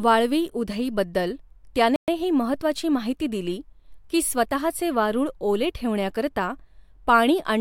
वाळवी उधई बद्दल त्याने ही महत्वाची माहिती दिली की स्वतःचे वारूळ ओले ठेवण्याकरता पाणी